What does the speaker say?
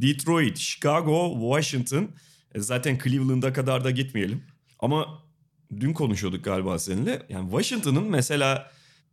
Detroit, Chicago, Washington e, zaten Cleveland'a kadar da gitmeyelim. Ama dün konuşuyorduk galiba seninle. Yani Washington'ın mesela